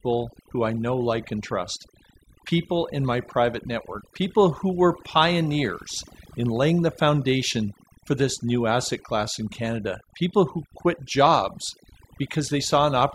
people who I know, like, and trust. People in my private network, people who were pioneers in laying the foundation for this new asset class in Canada, people who quit jobs because they saw an